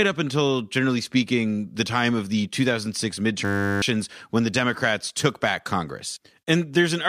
up until generally speaking the time of the 2006 midterm elections when the Democrats took back Congress. And there's an